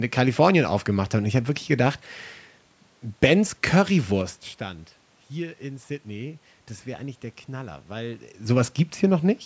Kalifornien aufgemacht hat. Und ich habe wirklich gedacht, Bens Currywurststand hier in Sydney, das wäre eigentlich der Knaller, weil sowas gibt es hier noch nicht.